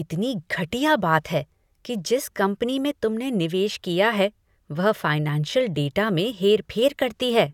कितनी घटिया बात है कि जिस कंपनी में तुमने निवेश किया है, वह फाइनेंशियल डेटा में हेरफेर करती है।